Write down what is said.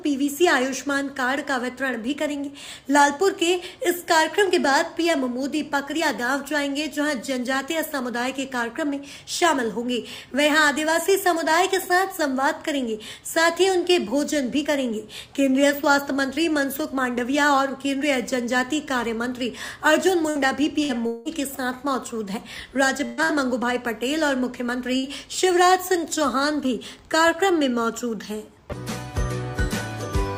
PVC Ayushman card का वितरण भी करेंगे लालपुर के इस कार्यक्रम के बाद पीएम मोदी पकरिया गांव जाएंगे जहां जनजातीय समुदाय के कार्यक्रम में शामिल होंगे वह यहाँ आदिवासी समुदाय के साथ संवाद करेंगे साथ ही उनके भोजन भी करेंगे केंद्रीय स्वास्थ्य मंत्री मनसुख मांडविया और केंद्रीय जनजातीय कार्य मंत्री अर्जुन मुंडा भी पीएम के साथ मौजूद हैं राज्यपाल मंगूभाई पटेल और मुख्यमंत्री शिवराज सिंह चौहान भी कार्यक्रम में मौजूद हैं